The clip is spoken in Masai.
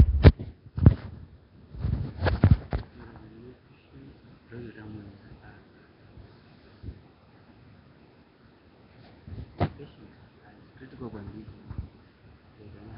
tenerishu oleng meitoki iltamoyia aata irbulabol